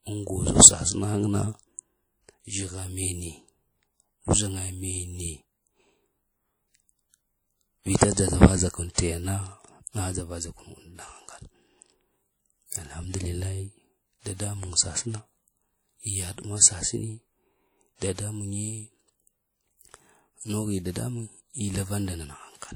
ŋ gozo sasəna haŋ na zhiha mene uzhaŋa mene vita dza dzana t yana a dzava kun unda nda hankal. Alhamdulillah dadmuŋ sasəna yaɗ ma saseni dadamuŋe noghi dadamuŋ izlavaɗ nda nana hankal